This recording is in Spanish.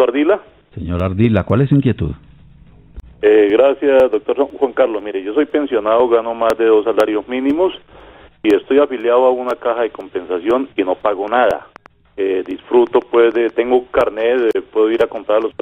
Ardila. Señor Ardila, ¿cuál es su inquietud? Eh, gracias, doctor Juan Carlos. Mire, yo soy pensionado, gano más de dos salarios mínimos y estoy afiliado a una caja de compensación que no pago nada. Eh, disfruto, pues, de, tengo un carnet, puedo ir a comprar a los